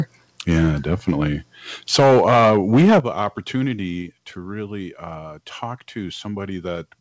Yeah, definitely. So uh, we have an opportunity to really uh, talk to somebody that